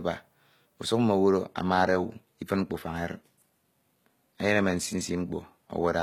eba usuk mm'owu do amade owu ifin mkpufañ edid enyene mone nsi nsi mkpo owu adade